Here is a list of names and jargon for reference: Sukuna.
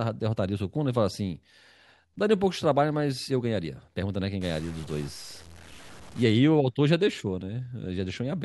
derrotaria o Sukuna? Ele fala assim, daria um pouco de trabalho, mas eu ganharia. Pergunta, né, quem ganharia dos dois. E aí o autor já deixou, né? Já deixou em aberto,